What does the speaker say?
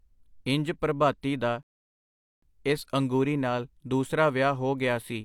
ਇੰਜ ਪ੍ਰਭਾਤੀ ਦਾ ਇਸ ਅੰਗੂਰੀ ਨਾਲ ਦੂਸਰਾ ਵਿਆਹ ਹੋ ਗਿਆ ਸੀ.